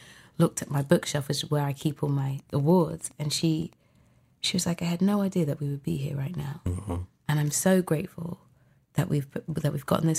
looked at my bookshelf, which is where I keep all my awards, and she she was like, "I had no idea that we would be here right now," uh-huh. and I'm so grateful that we've that we've gotten this